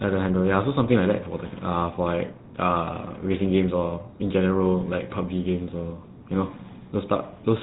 like the handle ya so something like that for the uh for like uh racing games lor in general like PUBG games lor you know those typ~ those